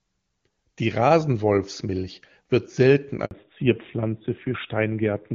Die Rasen-Wolfsmilch wird selten als Zierpflanze für Steingärten